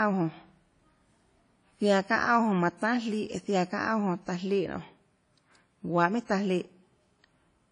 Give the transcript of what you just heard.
tanâ jlíhã iã jonã